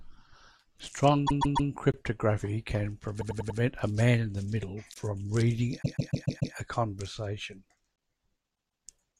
Strong cryptography can prevent a man in the middle from reading a conversation.